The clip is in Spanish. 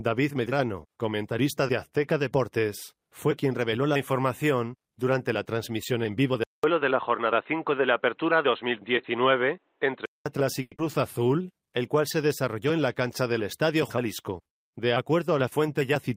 David Medrano, comentarista de Azteca Deportes, fue quien reveló la información, durante la transmisión en vivo del duelo de la jornada 5 de la Apertura 2019, entre el Atlas y Cruz Azul, el cual se desarrolló en la cancha del Estadio Jalisco. De acuerdo a la fuente ya